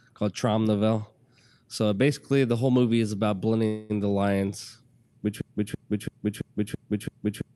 called Traumnovelle. So basically, the whole movie is about blending the lines between